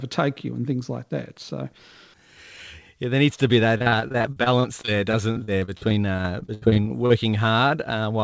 overtake you and things like that. So. Yeah, there needs to be that uh, that balance there, doesn't there, between uh, between working hard uh, while